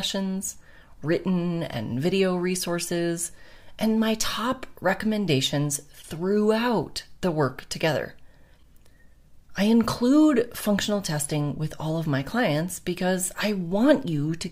sessions, written and video resources, and my top recommendations throughout the work together. I include functional testing with all of my clients because I want you to